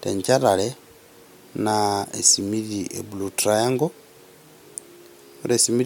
te enchetare naa esimiti e Blue Triangle. Ore esimiti